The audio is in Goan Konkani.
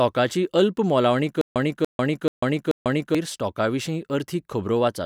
स्टॉकाची अल्प मोलावणी खातीर स्टॉका विशीं अर्थीक खबरो वाचात.